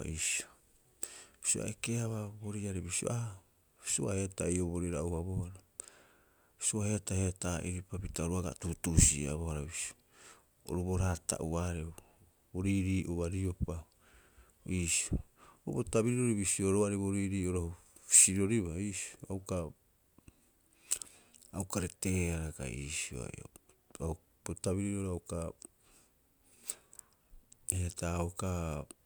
iisio. Bisio a ekeabaa bo riari bisio aa suaheetaa ii'oo bo riari a ouabohara. Suaheetaa heetaa'iripa pita oru agaa a tuutuusi'eabohara bisio oru bo raata'uaarei bo riirii'ua riopa, iisio. Bo tabirirori bisio roari bo riirii'oro siroribaa iisio a uka a uka reteehara kai iisio bo tabirirori a uka heetaa, a uka.